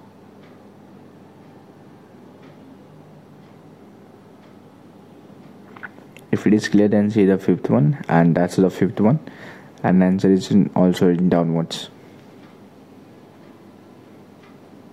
if it is clear then see the fifth one and that's the fifth one and answer is in also in downwards